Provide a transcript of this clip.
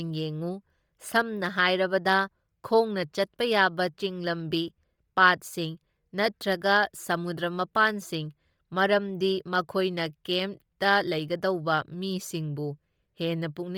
ꯌꯦꯡꯉꯨ, ꯁꯝꯅ ꯍꯥꯏꯔꯕꯗ ꯈꯣꯡꯅꯆꯠꯄ ꯌꯥꯕ ꯆꯤꯡ ꯂꯝꯕꯤ, ꯄꯥꯠꯁꯤꯡ ꯅꯠꯇ꯭ꯔꯒ ꯁꯃꯨꯗ꯭ꯔ ꯃꯄꯥꯟꯁꯤꯡ, ꯃꯔꯝꯗꯤ ꯃꯈꯣꯏꯅ ꯀꯦꯝꯇ ꯂꯩꯒꯗꯧꯕ ꯃꯤꯁꯤꯡꯕꯨ ꯍꯦꯟꯅ ꯄꯨꯛꯅꯤꯡ